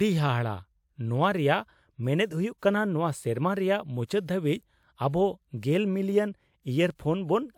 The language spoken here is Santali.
ᱦᱟᱦᱟᱲᱟ ! ᱱᱚᱶᱟ ᱨᱮᱭᱟᱜ ᱢᱮᱱᱮᱫ ᱦᱩᱭᱩᱜ ᱠᱟᱱᱟ ᱱᱚᱶᱟ ᱥᱮᱨᱢᱟ ᱨᱮᱭᱟᱜ ᱢᱩᱪᱟᱹᱫ ᱫᱷᱟᱹᱵᱤᱡ ᱟᱵᱚ ᱑᱐ ᱢᱤᱞᱤᱭᱚᱱ ᱤᱭᱟᱨᱯᱷᱚᱱ ᱵᱚᱱ